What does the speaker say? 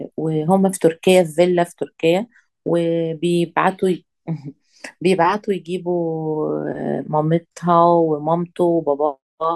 وهم في تركيا في فيلا في تركيا وبيبعتوا ي- بيبعتوا يجيبوا آه، مامتها ومامته وباباها